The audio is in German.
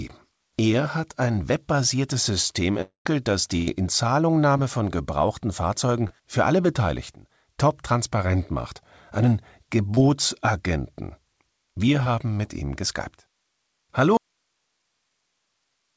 wie. Er hat ein webbasiertes System entwickelt, das die Inzahlungnahme von gebrauchten Fahrzeugen für alle Beteiligten top transparent macht. Einen Gebotsagenten. Wir haben mit ihm geskypt. Hallo,